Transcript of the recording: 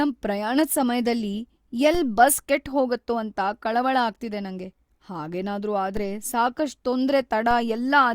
ನಮ್ ಪ್ರಯಾಣದ್ ಸಮಯ್ದಲ್ಲಿ ಎಲ್ಲ್ ಬಸ್ ಕೆಟ್‌ ಹೋಗತ್ತೋ ಅಂತ ಕಳವಳ ಆಗ್ತಿದೆ ನಂಗೆ, ಹಾಗೇನಾದ್ರು ಆದ್ರೆ ಸಾಕಷ್ಟ್ ತೊಂದ್ರೆ, ತಡ ಎಲ್ಲ